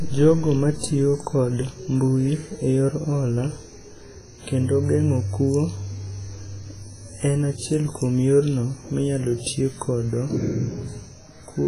jogo matiyo kod mbui e yor hola kendo geng'o kuo en achiel kuom yorno minyalo ti kodo kuo